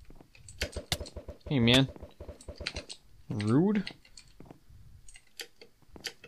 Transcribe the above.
Hey, man. Rude?